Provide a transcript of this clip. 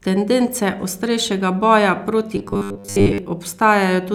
Tendence ostrejšega boja proti korupciji obstajajo